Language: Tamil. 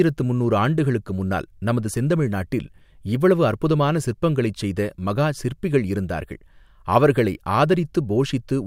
ஆயிரத்து முந்நூறு ஆண்டுகளுக்கு முன்னால் நமது செந்தமிழ் நாட்டில் இவ்வளவு அற்புதமான சிற்பங்களைச் செய்த மகா சிற்பிகள் இருந்தார்கள் அவர்களை ஆதரித்துப் போஷித்து